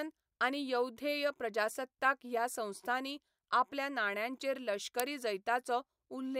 आनी यौधेय प्रजासत्ताक ह्या संस्थांनी आपल्या नाण्यांचेर लश्करी जैतांचो उल्लेख